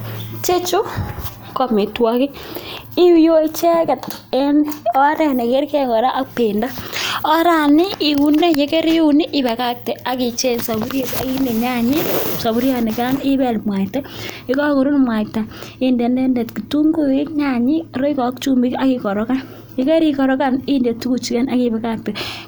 Ichechu ko amitwokik iyoe icheket en oret nekerke kora ak bendo, orani iune yekeriun ibakakte ak ichek soburiet ak kinde nyanyik soburionikan ibeel mwaita, yeko koruru mwaita inde inendet kitunguik, nyanyik, roiko ak chumbik ak ikorokan, yekarikorokan inde tukuchukan ak ibakakte